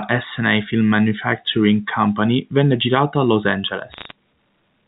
Essanay Film Manufacturing Company, venne girato a Los Angeles.